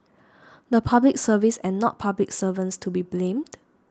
the Public Service and not public servants to be blamed